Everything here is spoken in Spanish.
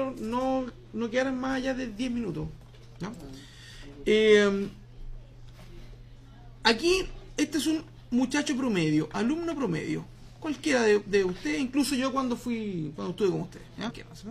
videos no, no quedaran más allá de 10 minutos. Em, aquí, este es un muchacho promedio, alumno promedio. Cualquiera de, de ustedes, incluso yo cuando fui, cuando estuve con ustedes. cualquiera.